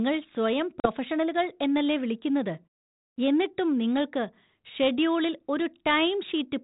നിങ്ങൾ സ്വയം പ്രൊഫഷണലുകൾ എന്നല്ലേ വിളിക്കുന്നത് , എന്നിട്ടും നിങ്ങൾക്ക് ഷെഡ്യൂളിൽ ഒരു ടൈംഷീറ്റ്